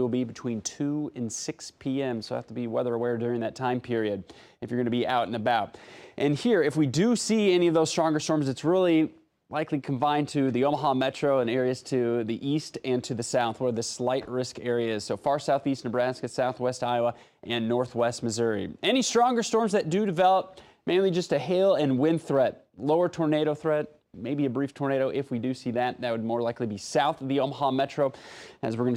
will be between 2 and 6 p.m. So have to be weather aware during that time period if you're going to be out and about. And here, if we do see any of those stronger storms, it's really likely confined to the Omaha metro and areas to the east and to the south where the slight risk area is. So far southeast Nebraska, southwest Iowa, and northwest Missouri. Any stronger storms that do develop, mainly just a hail and wind threat, lower tornado threat, maybe a brief tornado if we do see that. That would more likely be south of the Omaha metro as we're going to